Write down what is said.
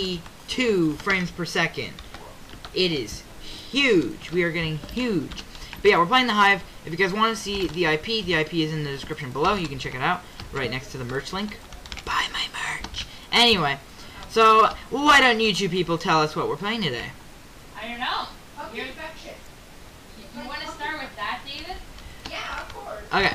92 frames per second. It is huge. We are getting huge but yeah, we're playing the Hive. If you guys want to see the IP, the IP is in the description below. You can check it out right next to the merch link. Buy my merch. Anyway, so why don't you two people tell us what we're playing today? I don't know. Puppy You're, infection. You, you want to start with that, David? Yeah, of course. Okay.